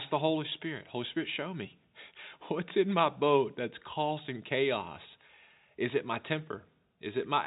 the Holy Spirit, Holy Spirit, show me what's in my boat that's causing chaos. Is it my temper? Is it my